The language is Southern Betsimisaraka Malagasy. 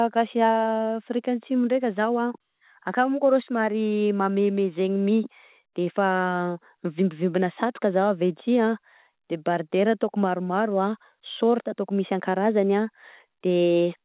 akasy Afrika Asimo ndraika zaho a, akagny monko arô somary mameimey zegny my defa mivimbivimbina satroka zaho avy aty an, debardeure ataoko maromaro a, sôrta ataoko misy an-karazany, de